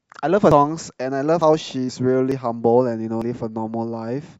I love her songs and I love how she is really humble and you know live a normal life